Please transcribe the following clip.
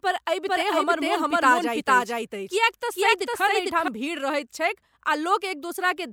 पर अबिते हमर मन पिता जाइत अछि किएक तँ सदिखन एहिठाम भीड़ रहैत छैक आ लोक एक दोसराकेँ